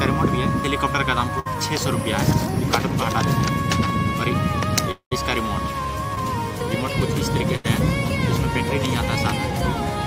remote भी है helicopter का दाम पूरा छः सौ रुपया है कार्टून को हटा देते हैं और इसका रिमोट रिमोट कुछ इस तरीके से है बैटरी नहीं आता साथ